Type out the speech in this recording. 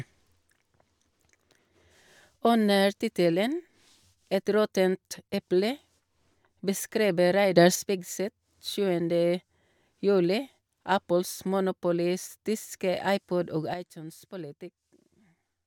Under tittelen «Et råttent eple» beskriver Reidar Spigseth 7. juli Apples monopolistiske iPod- og iTunes-politikk.